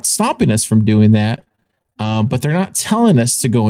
stopping us from doing that, um, but they're not telling us to go